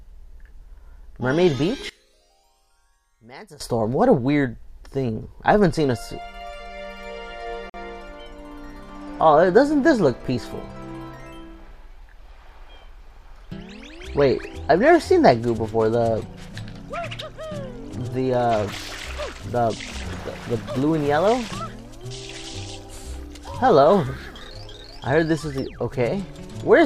Mermaid Beach? Manta Storm, what a weird thing. I haven't seen a... Oh, doesn't this look peaceful? Wait, I've never seen that goo before. The... The, uh... The... The, the blue and yellow? Hello. I heard this is the... Okay. Where's